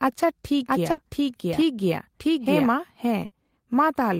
ᱟᱪᱪᱷᱟ ᱴᱷᱤᱠ ᱜᱮᱭᱟ ᱴᱷᱤᱠ ᱜᱮᱭᱟ ᱦᱮᱸᱢᱟ ᱦᱮᱸ ᱢᱟ ᱛᱟᱦᱞᱮ